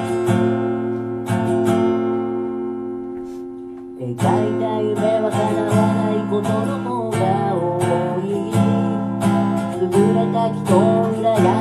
描いた夢は叶わないことの方が多い優れた人を羨ん